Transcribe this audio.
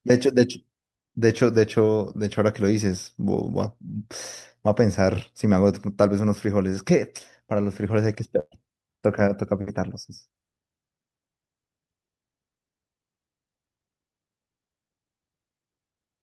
De hecho, de hecho, de hecho, de hecho, de hecho, ahora que lo dices, vo- voy a, voy a pensar si me hago tal vez unos frijoles. Es que para los frijoles hay que esperar. Toca, toca pitarlos.